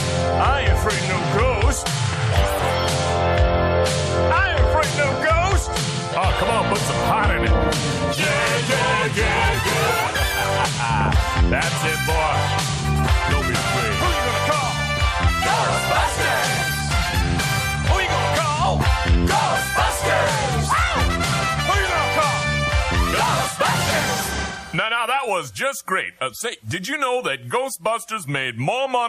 That's it, boy. was just great. Uh, say, did you know that Ghostbusters made more money